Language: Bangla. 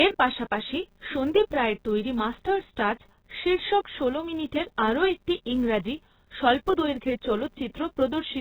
এর পাশাপাশি সন্দীপ রায়ের তৈরি মাস্টার্স টাচ শীর্ষক ষোলো মিনিটের আরও একটি ইংরাজি স্বল্প দৈঘ্যের চলচ্চিত্র প্রদর্শিত